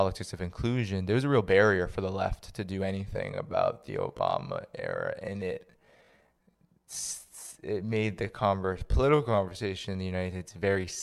politics of inclusion there was a real barrier for the left to do anything about the obama era and it it made the converse, political conversation in the United States very